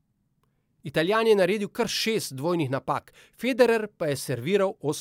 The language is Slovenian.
Italijan je naredil kar šest dvojnih napak, Federer pa je serviral